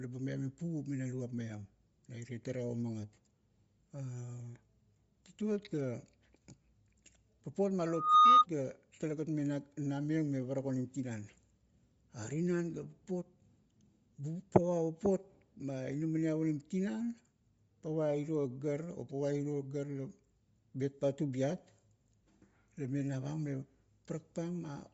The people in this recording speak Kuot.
laba miavim puvup mena luap maiam na irie tara o magat. tituot ga- papot ma lop tituot ga, talegat nameng me parak onim tinan. Tinan, ga papot, pava papot ma inaminiap onim rinan, pava iro gar, pava iro gar la betpang tubiat lame navang me parak pang ma